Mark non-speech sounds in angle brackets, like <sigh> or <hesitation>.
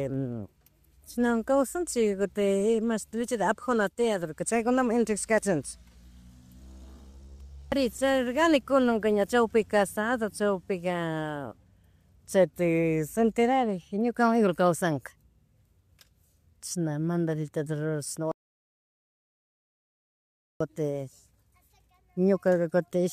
<hesitation> chishnawan kawsanchik, kutik <hesitation> mashti lecheta apajuna tiadorkuna, chaykunamun entregash kachanchik. <noise> Ari charirkani kunanka chawpika casado, chaypika <hesitation> chaytik solterarik ñuka kawan igual kawsanka, chashna madaditota rurash kutin, <noise> ñuka ka,